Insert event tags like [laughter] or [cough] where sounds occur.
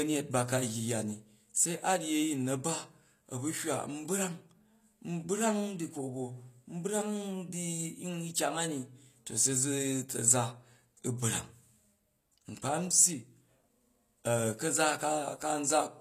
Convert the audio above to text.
ba̱myet baka yya ni, se a ryyi a̱yin na ba a ba hywa n brang, nbrang di kobo n brang di kyang ani, to se zu tazwa u brang nkpa n byyi [hesitation] ka̱za ka ka an za